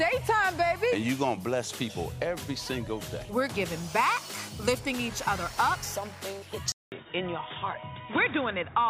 daytime, baby. And you gonna bless people every single day. We're giving back, lifting each other up. Something hits you in your heart. We're doing it